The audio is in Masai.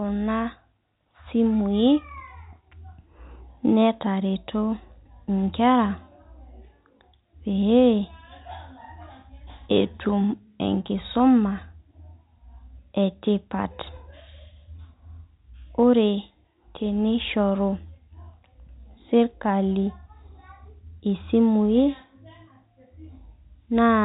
kuna simui netareto inkera pee etum enkisuma etipat Ore teneishoru serikali esimui naa